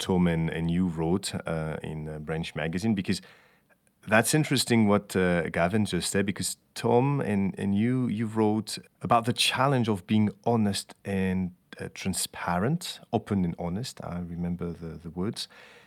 Tom and, and you wrote uh, in uh, Branch Magazine, because that's interesting what uh, Gavin just said, because Tom and, and you, you wrote about the challenge of being honest and uh, transparent, open, and honest. I remember the, the words